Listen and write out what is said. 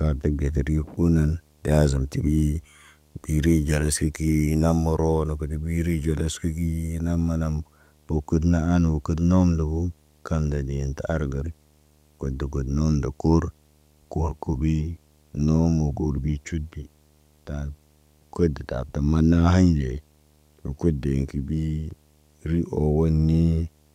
kaak tə gədəri, kunan, yaazim tiɓi. Kiri ɟalaskə kii, nama roono dəbə ɓiri ɟalas kə gi nama nama. To kut an wo kut noom le hu, kande de tə argərə. Kodo got noondə kuru, kuwor kə ɓi, noomo gorɓi cuut bi. Taan, kot di taab ta man na haynde, rukud de iŋg ki bii, ri owon ni